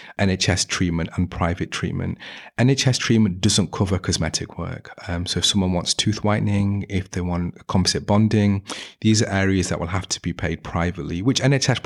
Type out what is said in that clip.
NHS treatment and private treatment. NHS treatment doesn't cover cosmetic work. Um, so if someone wants tooth whitening, if they want composite bonding, these are areas that will have to be paid privately, which NHS